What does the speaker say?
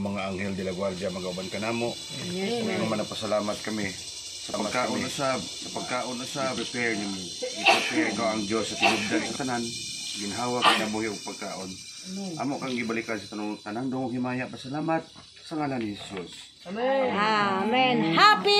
mga anghel de la guardia magauban kanamo yes, ang imo man napasalamat kami sa pagkaon usab nga gi-prepare nimo ikaw ang Dios sa tinubdan sa tanan ginhawa kay nabuhi og pagkaon amo kang gibalikan sa tanong tanang dungog himaya pasalamat sa ngalan ni Jesus Amen. Amen. Happy